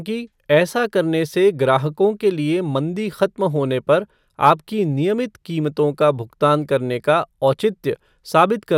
ऐसा करने से ग्राहकों के लिए मंदी खत्म होने पर आपकी नियमित कीमतों का भुगतान करने का औचित्य साबित